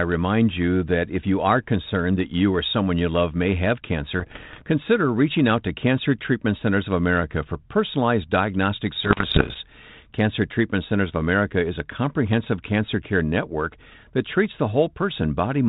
remind you that if you are concerned that you or someone you love may have cancer, consider reaching out to Cancer Treatment Centers of America for personalized diagnostic services. Cancer Treatment Centers of America is a comprehensive cancer care network that treats the whole person, body,